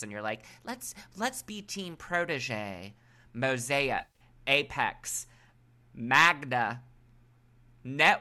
and you're like, let's let's be team protege, mosaic, apex, magna, net